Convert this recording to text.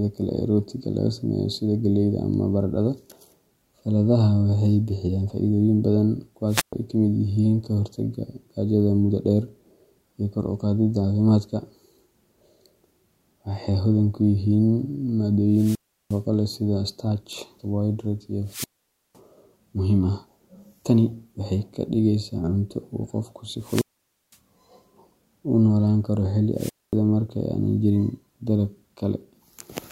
aah logaliyoh amah barandatha waxay bixiyan faithoyin bathan ee kamit yahin kahortaga cudud dheer iyo kor u kicinta cafimdka waxay xubin kuyahin madoyin muhim aah, waxay kadugeysah cuntoo oo Qoofki si unolankaroh markay inajay dalabkali.